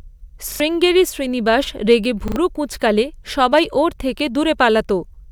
শ্রীঙ্গেরি শ্রীনিবাস রেগে ভুরু কুঁচকালে সবাই ওর থেকে দূরে পালাত।